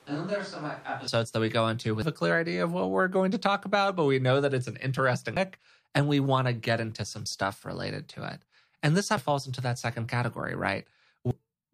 And then there's some uh, episodes that we go into with of a clear idea of what we're going to talk about, but we know that it's an interesting topic and we want to get into some stuff related to it. And this of falls into that second category, right?